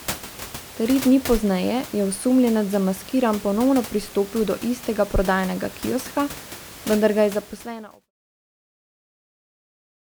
Tri dni pozneje je osumljenec zamaskiran ponovno pristopil do istega prodajnega kioska, vendar ga je zaposlena opazila in se zaklenila.